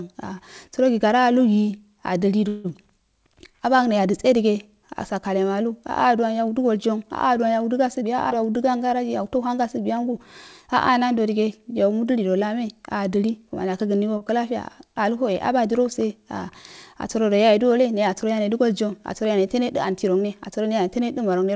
a sarogi gorra alugi adili du abanane adtse dige a sakale malu a a duwan yadugol gasugui a duan yaudə gan garagi yauto hang gasugu yangu a'a nandodige yaudulkado lame a dili kəmani akəkənəgo klafiya aluho e aba drause a asərodu yauwa edə wole neyo asəro yane dəgot giong asəro yane to ne də antrongne asəro yane to nedə marnero